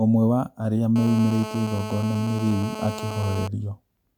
ũmwe wa arĩa meyũmĩrĩtie igongona-inĩ rĩu akĩhorerio